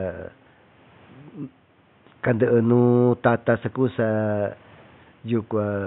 caadee nuu tata cubi